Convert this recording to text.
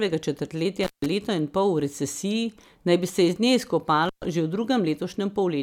prvega četrtletja leto in pol v recesiji, naj bi se iz nje izkopalo že v drugem letošnjem